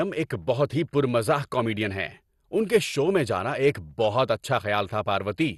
ایک بہت ہی پر مزاح کامیڈین ہیں۔ ان کے شو میں جانا ایک بہت اچھا خیال تھا، پاروتی۔